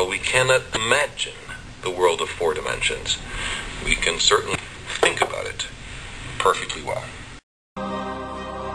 we cannot imagine the world of four dimensions, we can certainly think about it perfectly well.